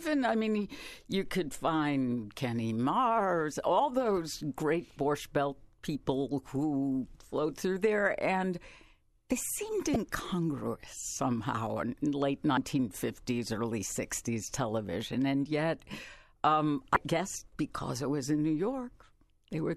I mean, you could find Kenny Mars, all those great Borscht Belt people who flowed through there, and they seemed incongruous somehow in late 1950s, early 60s television. And yet, um, I guess because it was in New York, they were